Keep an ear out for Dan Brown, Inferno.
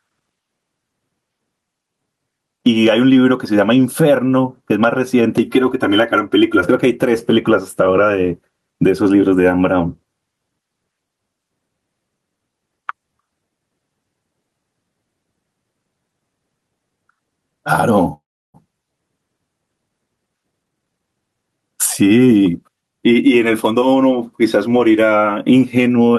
Y hay un libro que se llama Inferno, que es más reciente, y creo que también la sacaron películas. Creo que hay tres películas hasta ahora de, de esos libros de Dan Brown. Claro. Sí, y, y en el fondo uno quizás morirá ingenuo